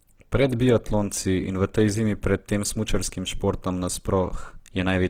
Pred biatlonci in v tej zimi pred tem smučarskim športom nasploh je največje